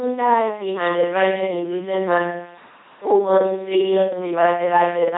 junta has been under pressure in recent months over its failure to revitalise the